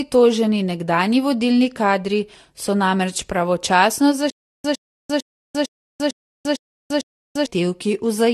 toženi nekdanji vodilni kadri so namreč pravočasno zahtevki